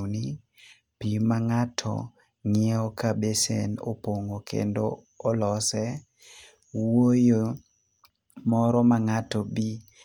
lewni. Pi ma ng'ato ng'iewo ka besen opong'o kendo olose, wuoyo moro ma ng'ato be